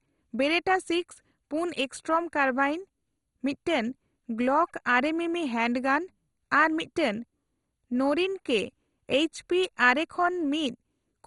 ᱵᱮᱨᱮᱴᱟ ᱥᱤᱮᱠᱥ ᱯᱩᱱ ᱮᱥᱴᱚᱨᱚᱢ ᱠᱟᱨᱵᱟᱭᱤᱱ, ᱢᱤᱫᱴᱟᱝ ᱜᱞᱚᱠ ᱟᱨᱮ ᱢᱤᱢᱤ ᱦᱮᱱᱰᱜᱟᱱ ᱟᱨ ᱢᱤᱫᱴᱟᱝ ᱱᱚᱨᱤᱱᱠᱳ ᱮᱭᱤᱪᱯᱤ ᱟᱨᱮ ᱠᱷᱚᱱ ᱢᱤᱛ